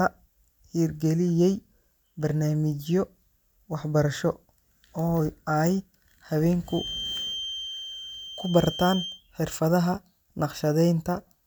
la hirgeliyey barnaamijyo waxbarasho oo ay haweenku ku bartaan xirfadaha naqshadeynta,